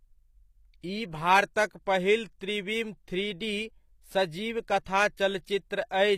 ई भारतक पहिल त्रिविम थ्रीडी सजीव कथा चलचित्र